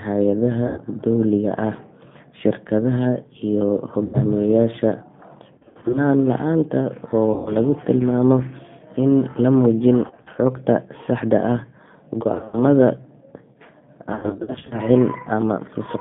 waxaa lagu tilmaama in lamujin xogta saxda ah,